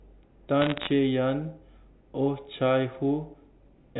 Tan Chay Yan Oh Chai Hoo